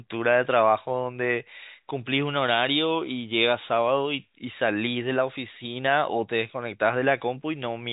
estructura de trabajo donde cumplís un horario y llegas sábado y, y salís de la oficina o te desconectás de la compu y no